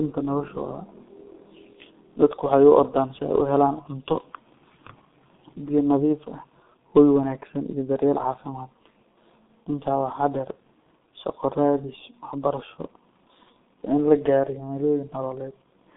noloshooda. Dadku waxay u ordaan si ay u helaan cunto, biyo nadiif ah, hoy wanaagsan, iyo daryeel caafimaad. Intaa waxaa dheer, shaqo raadis, waxbarasho, iyo in la gaaro himilooyin nololeed